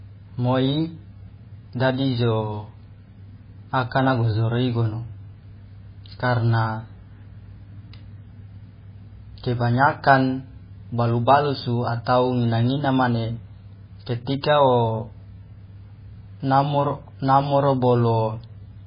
moi dadi jo akana gojoro igono karna kebanyakan balu balusu atau ngina ngina mane ketika o namoro namoro bolo